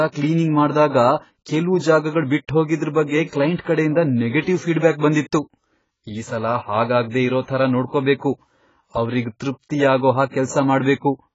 Cleaning ಮಾಡ್ದಾಗ ಕೆಲ್ವು ಜಾಗಗಳ್ ಬಿಟ್ಹೋಗಿದ್ರ್ ಬಗ್ಗೆ ಕ್ಲೈಂಟ್ ಕಡೆಯಿಂದ ನೆಗೆಟಿವ್ ಫೀಡ್ಬ್ಯಾಕ್ ಬಂದಿತ್ತು. ಈ ಸಲ ಹಾಗಾಗ್ದೇ ಇರೋ ಥರ ನೋಡ್ಕೊಬೇಕು, ಅವ್ರಿಗ್ ತೃಪ್ತಿಯಾಗೋ ಹಾಗ್ ಕೆಲ್ಸ ಮಾಡ್ಬೇಕು,